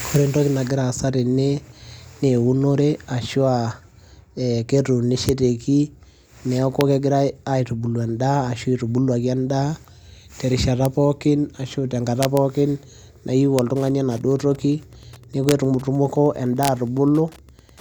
ore entoki nagira aasa tene neunore ashua eh, ketunishoteki niaku kegirae aitubulu endaa ashu itubuluaki endaa terishata pookin ashu tenkata pookin nayieu oltung'ani enaduo toki neku etumtumoko endaa atubulu